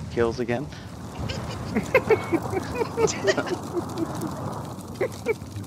kills again. Bro,